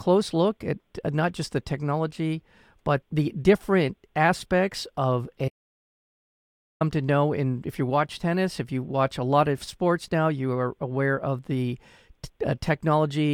close look at not just the technology, but the different aspects of a come to know in if you watch tennis, if you watch a lot of sports now, you are aware of the uh, technology,